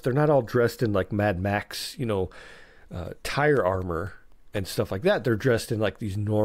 They're not all dressed in like Mad Max, you know, uh, tire armor and stuff like that. They're dressed in like these normal